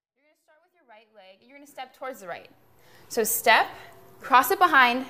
You're going to start with your right leg and you're going to step towards the right. So step, cross it behind,